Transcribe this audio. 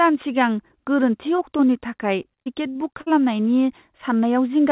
दान सिगां गोरोन्थि अक्ट'नि थाखाय टिकेट बुक खालामनायनि सान्नायाव जिंगा सिदों।